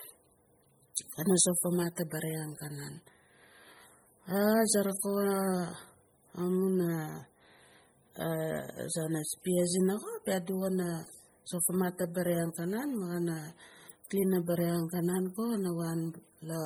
ana zop famat abere ang kanan. A saraak xo a amun azaan a spear zinaa xo piihat xana zo faama abere ang ka naan ma xana klin abere ang ka naan xo kana wan la